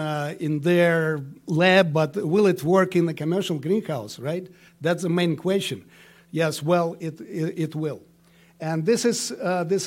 uh, in their lab, but will it work in the commercial greenhouse, right? That's the main question. Yes, well, it, it, it will. And this is, uh, this